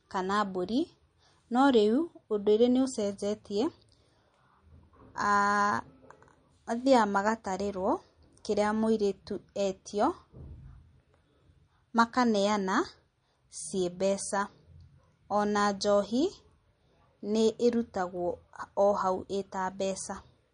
kana mbũri, no rĩu ũndũire nĩ ũcenjetie, aah mathiaga magatarerwo kĩrĩa mũiretu etio, makaneana ciĩ mbeca, ona njohi nĩ ĩrutagwo o hau ĩta mbeca.